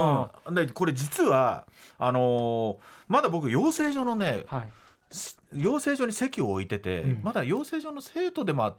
うん、でこれ実はあのー、まだ僕養成所のね、はい養成所に席を置いてて、うん、まだ養成所の生徒でもあっ